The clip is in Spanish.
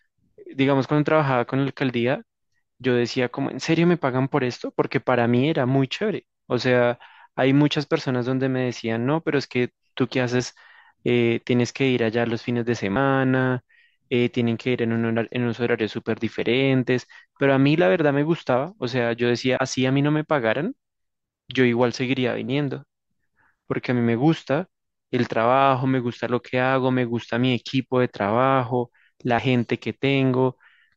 digamos cuando trabajaba con la alcaldía, yo decía como, ¿en serio me pagan por esto? Porque para mí era muy chévere. O sea, hay muchas personas donde me decían, no, pero es que tú qué haces, Eh, tienes que ir allá los fines de semana, eh, tienen que ir en un horar- en unos horarios súper diferentes, pero a mí la verdad me gustaba. O sea, yo decía, así a mí no me pagaran, yo igual seguiría viniendo, porque a mí me gusta el trabajo, me gusta lo que hago, me gusta mi equipo de trabajo, la gente que tengo.